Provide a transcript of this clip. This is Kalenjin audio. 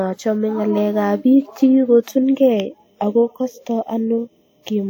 achome ngalek ab biik chikikotunke, ako kosto ano, kimwa